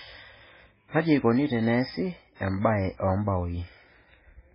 Kaji ikoni eneesi esiai oombaoi ?